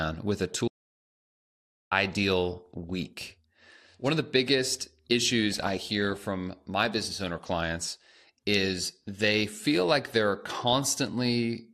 with a tool Ideal Week. One of the biggest issues I hear from my business owner clients is they feel like they're constantly